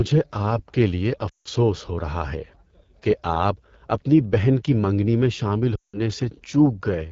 مجھے آپ کے لیے افسوس ہو رہا ہے کہ آپ اپنی بہن کی منگنی میں شامل ہونے سے چوک گئے۔